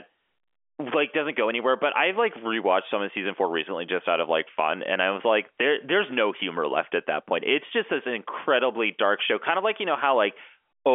like doesn't go anywhere. But I've like rewatched some of season four recently just out of like fun, and I was like, there, there's no humor left at that point. It's just this incredibly dark show, kind of like you know how like